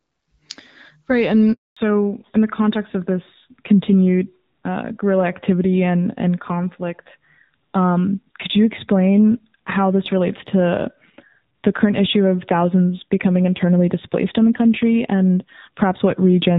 Right, and so in the context of this continued uh, guerrilla activity and and conflict, um, could you explain how this relates to the current issue of thousands becoming internally displaced in the country, and perhaps what regions